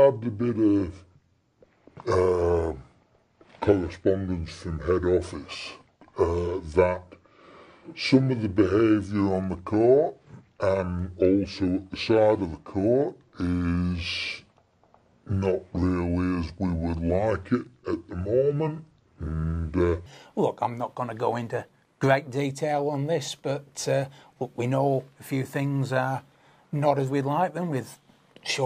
had a bit of uh, correspondence from head office uh, that some of the behaviour on the court and also at the side of the court is not really as we would like it at the moment. And uh, look, I'm not going to go into great detail on this, but uh, look, we know a few things are not as we'd like them with shortage